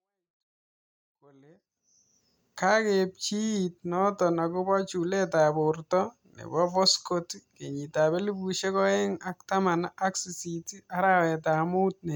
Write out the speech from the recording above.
white kolee Kakepwatchii Nato akopoo chulet ap portoo nepo Voskot kenyit ap elfusiek oeng ak taman ak sisit arawet ap muut